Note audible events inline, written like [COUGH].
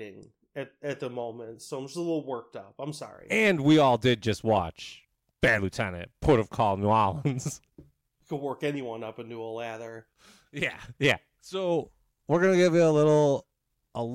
at, at the moment, so I'm just a little worked up. I'm sorry. And we all did just watch Bad Lieutenant, Port of Call, New Orleans. [LAUGHS] You could work anyone up into a lather. Yeah, yeah. So we're gonna give you a little a